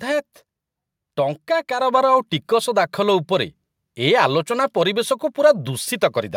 ଧେତ୍! ଟଙ୍କା କାରବାର ଆଉ ଟିକସ ଦାଖଲ ଉପରେ ଏ ଆଲୋଚନା ପରିବେଶକୁ ପୂରା ଦୂଷିତ କରିଦେଲା।